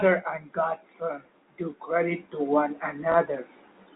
and godson do credit to one another.